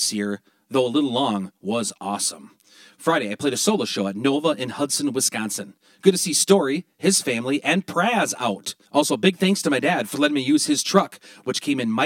year, though a little long, was awesome. Friday, I played a solo show at Nova in Hudson, Wisconsin. Good to see Story, his family, and Praz out. Also, big thanks to my dad for letting me use his truck, which came in